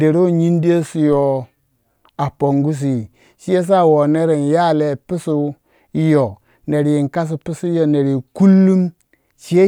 dero nyindi ye su yoh a pongu swi. shiyasa in ya lei pusu yi yoh neru inkasu pusu yi yoh yikulum che